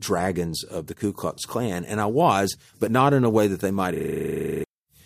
dragons of the Ku Klux Klan, and I was, but not in a way that they might